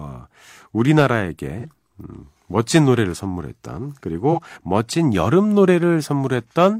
우리나라에게 음, 멋진 노래를 선물했던 그리고 멋진 여름 노래를 선물했던